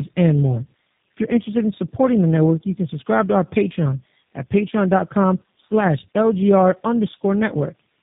and more. If you're interested in supporting the network, you can subscribe to our Patreon at patreon.com slash LGR underscore network.